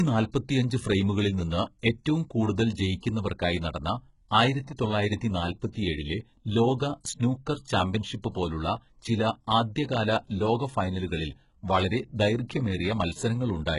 നൂറ്റിനാൽപ്പത്തിഅഞ്ച് ഫ്രെയിമുകളിൽനിന്ന് ഏറ്റവും കൂടുതൽ ജയിക്കുന്നവർക്കായി നടന്ന ആയിരത്തിതൊള്ളായിരത്തിനാൽപ്പത്തിഏഴിലെ ലോക സ്നൂക്കർ ചാമ്പ്യൻഷിപ്പ് പോലുള്ള ചില ആദ്യകാല ലോക ഫൈനലുകളിൽ വളരെ ദൈർഘ്യമേറിയ മത്സരങ്ങളുണ്ടായിരുന്നു.